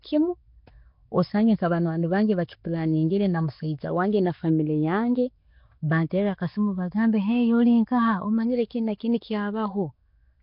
nakimu, osange nka banywaani bange bakipulaningire na musaija wange na family yange banterre akasimu bangambe ori nkaha, omanyire kinu ekintu ekyabaho,